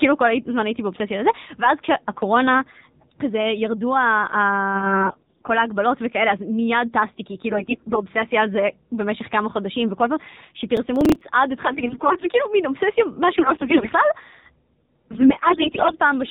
כאילו כל הזמן הייתי באובססיה לזה, ואז כשהקורונה, כזה ירדו ה... ה... כל ההגבלות וכאלה, אז מיד טסתי, כי כאילו הייתי באובססיה על זה במשך כמה חודשים, וכל פעם שפרסמו מצעד התחלתי לבכות, וכאילו מין אובססיה, משהו לא סביר בכלל. ומאז הייתי עוד פעם